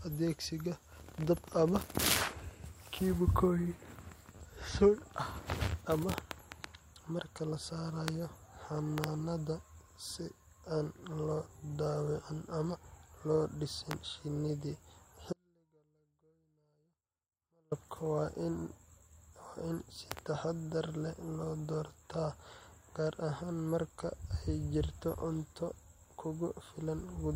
adeegsiga dab ama kiimikooyin sun ah marka la saarayo xannaanada, si aan loo dhaawicin ama loo disin shinnida. malabka waa in si taxaddar leh loo doortaa, gaar ahaan marka ay jirto cunto kugu filan